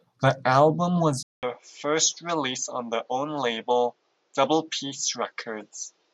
The album was the first release on their own label Double Peace Records.